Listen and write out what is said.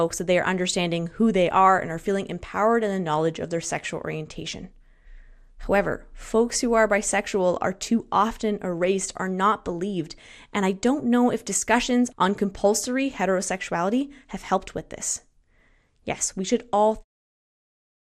folks that they are understanding who they are and are feeling empowered in the knowledge of their sexual orientation. However, folks who are bisexual are too often erased, are not believed, and I don't know if discussions on compulsory heterosexuality have helped with this. Yes, we should all think about how our